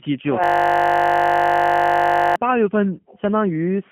期只有十八月份，相当于